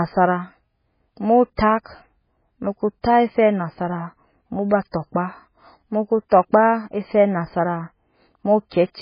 anasava mu bo tak muko tak efep anasara mu bo tokpa muko tokpa efep anasara mu bo tokpa muko tokpa efep nasara mu kie acei